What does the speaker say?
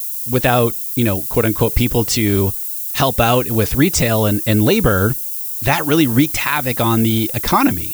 without, you know, quote unquote people to help out with retail and, and labor, that really wreaked havoc on the economy.